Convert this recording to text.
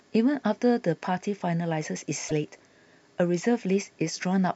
even after the party finalises its slate a Reserve List is drawn up